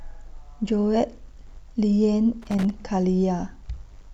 Joette Lilyan and Kaliyah